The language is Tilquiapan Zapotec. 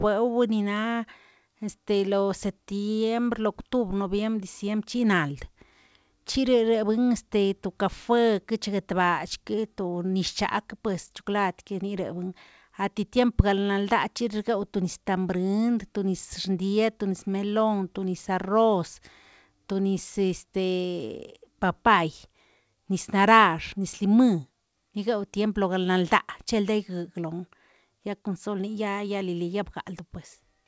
Wewꞌboninaꞌa este lo septiembr, lo octubr, novembr, diciembr, chinalt' chirirebuin este to kafue keche guetballꞌ guetoꞌ nishagꞌ puest chikwlat kenireꞌwen, atitiempo galdninaꞌchiꞌ gawꞌ to nis tambrient, to nis xdieꞌ, to nis melon, to nis arroz, to nis este papay, nis narax nis limoəan, nigaw tiempo loga na' ldaa cheldeg gogloꞌ, ya kon soli yaa yaali liyapkaldo pues.